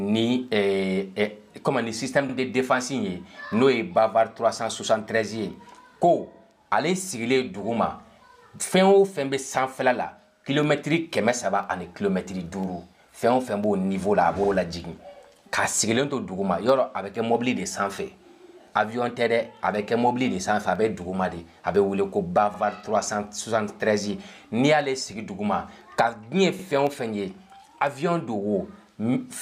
ni eh, eh, comment ni système de défense ye n'o ye bavard 373 ye ko ale sigilen dugu ma fɛn o fɛn bɛ sanfɛla la kilomɛtiri kɛmɛ saba ani kilomɛtiri duuru fɛn o fɛn b'o niveau la a b'o lajigin k'a sigilen to dugu ma yɔrɔ a bɛ kɛ mobili de sanfɛ avion tɛ dɛ a bɛ kɛ mobili de sanfɛ a bɛ duguma de a bɛ wele ko bavard 373 n'i y'ale sigi duguma ka diɲɛ fɛn o fɛn ye avion do wo fɛn